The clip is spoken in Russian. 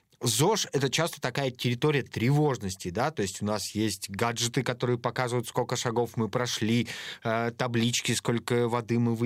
ЗОЖ – это часто такая территория тревожности, да, то есть у нас есть гаджеты, которые показывают, сколько шагов мы прошли, э, таблички, сколько воды мы